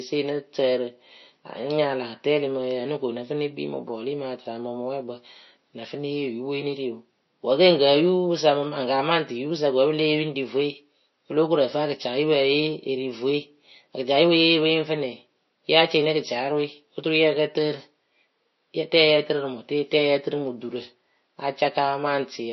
nǝ sǝrɨ a nayalɨ atɛlɩ mǝyǝǝnɨ ko nǝ fɨ ne kpii mɨ bɔli ma tɨraŋpǝ mɨ wɛɛkpǝ wǝ nǝ fɨ yee oyupɨwe ne ri oo wǝ ke gǝŋ oyupɩsa mɨ ma ga maŋtɩ yupɨsa ko wǝ pɨ lée yee pɨri vue. Olokorɨfɨ akɩtɩayupǝ eyee eri vue. Akɩtɩayupuwe ye yeepɨ yɨŋ fɨ nɛ? ya cɩnɩ gɩtɩarɨwe oturu yǝ kǝ tɨrɨ rɛ yǝ tɨrɨ mɨ mɔte rɛ yǝ tɨrɨ mɨ ɖurǝ acaka maŋtɩyǝ